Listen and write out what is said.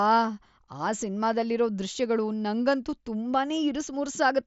ಆ ಸಿನ್ಮಾದಲ್ಲಿರೋ ದೃಶ್ಯಗಳು ನಂಗಂತೂ ತುಂಬಾನೇ ಇರುಸುಮುರುಸಾಗತ್ತಪ.